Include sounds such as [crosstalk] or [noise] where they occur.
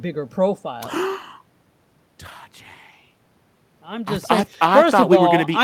bigger profile. [gasps] Touching. I'm just saying. I, I, I thought we all, were going to be honest I am